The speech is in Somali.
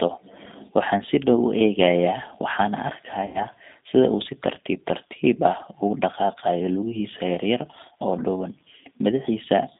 Waxaan si dhow u eegayaa, waxaana arkayaa sida uu si tartiib tartiib ah ugu dhaqaqayo lugihiisa yar yar oo dhuuban. Madaxdiisa